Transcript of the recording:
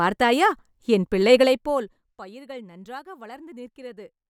பார்த்தாயா.. என் பிள்ளைகளைப் போல் பயிர்கள் நன்றாக வளர்ந்து நிற்கிறது.